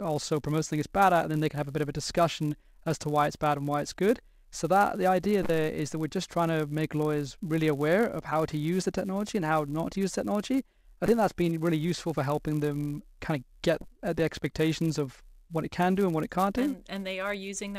also promote something it's bad at, and then they can have a bit of a discussion as to why it's bad and why it's good. So that the idea there is that we're just trying to make lawyers really aware of how to use the technology and how not to use technology. I think that's been really useful for helping them kind of get at the expectations of what it can do and what it can't do. And, and they are using